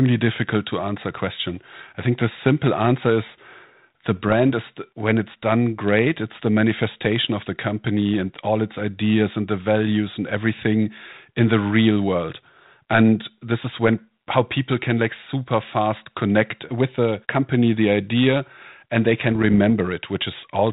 difficult to answer question. I think the simple answer is the brand is the, when it's done great, it's the manifestation of the company and all its ideas and the values and everything in the real world. And this is when how people can like super fast connect with the company, the idea, and they can remember it, which is also